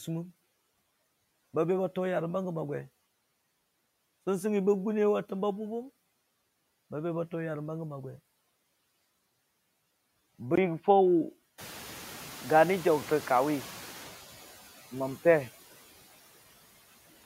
mən ba be ba too yarə ba gəm a gwi, sɨngnsɨngi ba gʊn nɨn ne wa təm ba bʊbəm ba be ba too yarəm ba gəm a gwi, bə faʊ gani jaʊrtə ka wi, məmte